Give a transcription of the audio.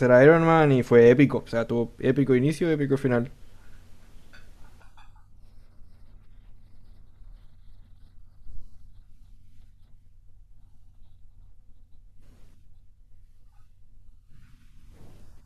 ser Iron Man y fue épico. O sea, tuvo épico inicio, épico final.